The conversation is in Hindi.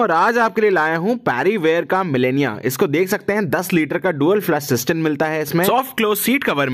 और आज आपके लिए लाया हूँ पैरीवेयर का मिलेनिया इसको देख सकते हैं 10 लीटर का डुअल फ्लश सिस्टम मिलता है इसमें सॉफ्ट क्लोज सीट कवर